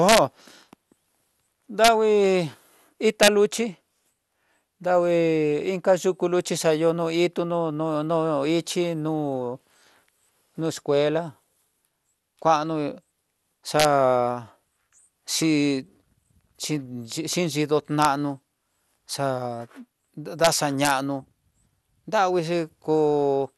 ojon, dangui itá luxhi dangui inka luxhi xayono intunó, no no ichi no no escuela kuanó, xa'á xhin xhin xhidó nanó xa daxa ñanó danguixhi ko